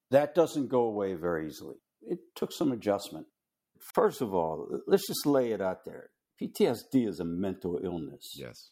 That doesn't go away very easily. It took some adjustment first of all, let's just lay it out there. PTSD is a mental illness. Yes.